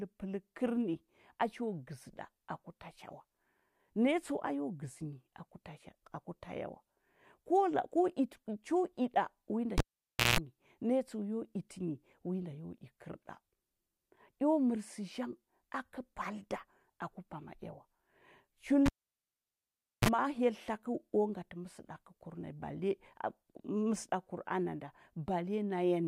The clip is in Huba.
pəlpəlkər ni, a cho gəzə ɗa aku ta cha wa. Naya tsəu a yo gəzə nyi aku ta cha aku ta ya wa. Ko la a ko i cho i ɗa wi nda kərnyi, naya tsəu yo itə nyi, wi nda yo i kərɗa. Eo mər sə zhang a kəpal da aku pama ea wa. Chul ma a hyel tlakəu o ngatə məsəɗakəkur na cha bale mm məsəɗakəkur ana nda, bale naya